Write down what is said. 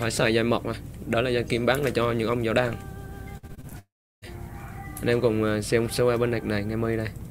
phải xài da mộc mà đó là da kim bán là cho những ông giàu đang anh em cùng à, xem sơ qua bên này này nghe mi đây